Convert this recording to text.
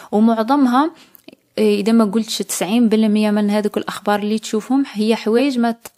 و معظمها، ادا ما قلتش تسعين بالمية من هادوك الأخبار لي تشوفهم هي حوايج ما تقدش